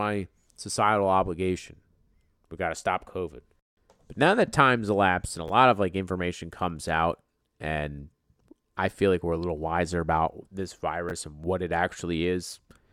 my societal obligation. We got to stop COVID. But now that time's elapsed and a lot of like information comes out and I feel like we're a little wiser about this virus and what it actually is